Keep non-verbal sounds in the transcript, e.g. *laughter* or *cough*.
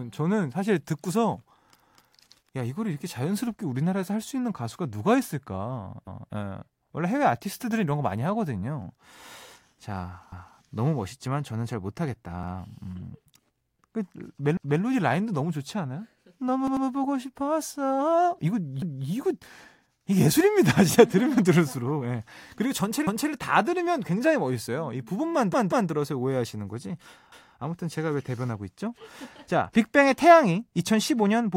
저는 사실 듣고서 야 이거를 이렇게 자연스럽게 우리나라에서 할 수 있는 가수가 누가 있을까? 예. 원래 해외 아티스트들은 이런 거 많이 하거든요. 자, 너무 멋있지만 저는 잘 못하겠다. 음. 그 멜로디 라인도 너무 좋지 않아요? 너무 보고 싶었어. 이거 이거 이게 예술입니다. *laughs* 진짜 들으면 들을수록. 예. 그리고 전체를 다 들으면 굉장히 멋있어요. 이 부분만 들어서 오해하시는 거지. 아무튼 제가 왜 대변하고 있죠? 자, 빅뱅의 태양이 2015년